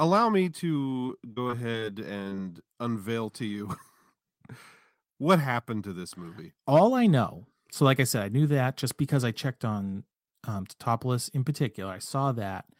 allow me to go ahead and unveil to you what happened to this movie. All I know. So, like I said, I knew that just because I checked on um, in particular. I saw that.